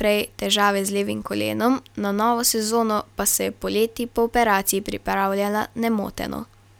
naprej težave z levim kolenom, na novo sezono pa se je poleti po operaciji pripravljala nemoteno.